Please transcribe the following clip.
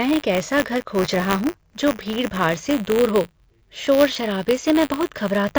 एक ऐसा घर खोज रहा हूँ जो भीड़ भाड़ से दूर हो, शोर शराबे से मैं बहुत घबराता